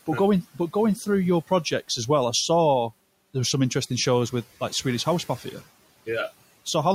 But going but going through your projects as well, I saw there were some interesting shows with like Swedish House Mafia. Yeah. So how